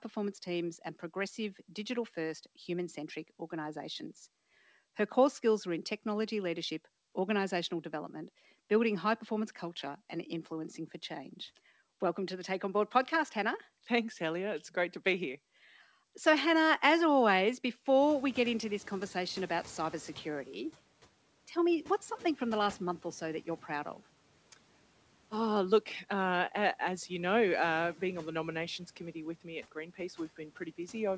performance teams and progressive, digital first, human centric organisations. Her core skills are in technology leadership, organisational development, building high performance culture, and influencing for change. Welcome to the Take On Board podcast, Hannah. Thanks, Helia. It's great to be here. So, Hannah, as always, before we get into this conversation about cybersecurity, tell me what's something from the last month or so that you're proud of? Oh, look, uh, as you know, uh, being on the nominations committee with me at Greenpeace, we've been pretty busy over